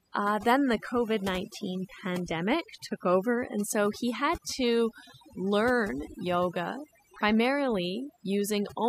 uh, then the COVID 19 pandemic took over, and so he had to learn yoga primarily using